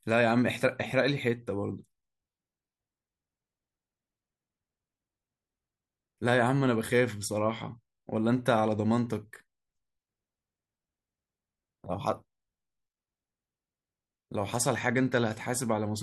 لا يا عم احرق احرق لي حتة برضه لا يا عم انا بخاف بصراحة ولا انت على ضمانتك لو ح... لو حصل حاجة انت اللي هتحاسب على مصاريف